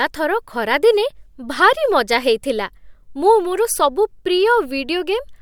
ଥର ଖରାଦିନେ ଭାରି ମଜା ହେଇଥିଲା । ମୁଁ ମୋର ସବୁ ପ୍ରିୟ ଭିଡିଓ ଗେମ୍